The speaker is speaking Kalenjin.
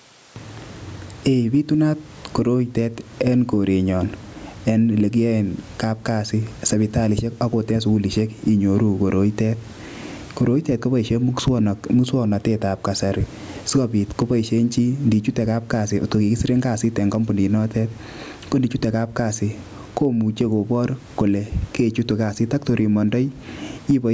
eeh , bitunat koroite eng korenyo en legiyae kapkasit sibitalishek angot eng sugulishek inyoruu koroitet, koroitet kibaishe mukswanatet ab kasari sigobiit kobaishe chii ngi chutee kapkazi , kot kikisir kasit eng kambunit notete, kot ngichute kapkazi komuchi kobar kole kechutu kasit kotir emandai